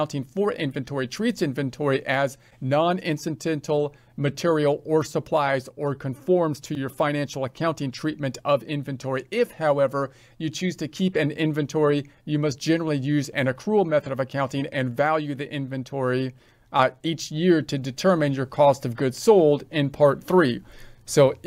for inventory treats inventory as non-incidental material or supplies or conforms to your financial accounting treatment of inventory. If, however, you choose to keep an inventory, you must generally use an accrual method of accounting and value the inventory uh, each year to determine your cost of goods sold in part three. So